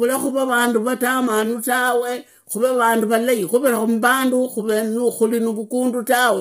kuvaa vandu vatamanu tawe kuvee vandu valai khuviraa avandu khuri na vugundu tawe,